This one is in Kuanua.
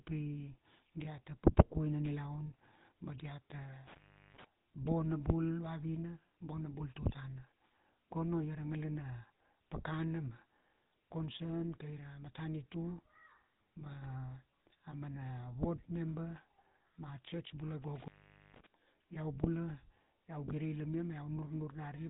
pi dia ta pupukuai na nilaun ma dia ta bona bul vavina, bona bul tutana. Gono ia ra ngala na pakana ma concern kai ra matanitu ma a mana ward member ma a church bula go Iau bula, iau gire ilamia ma iau nurnur dari